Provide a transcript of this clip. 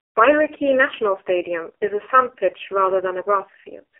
Bairiki National Stadium is a sand pitch rather than a grass field.